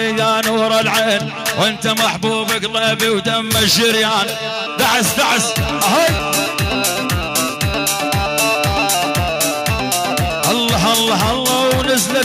يا نور العين وانت محبوب قلبي ودم الشريان دعس دعس هاي الله الله الله ونزلت